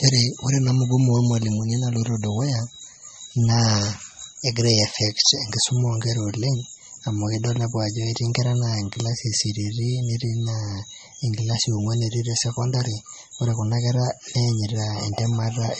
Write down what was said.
inchere ore ena mugomo oormwalimuni naloto dukuyaa naa egira aiaffect enkisuma iinkera oleng' amu kidol ajo etii inkerra nany engilasi esiriri neti naa engilasi ong'wan etii tesekondari, ore kunda kerra eanyita intamata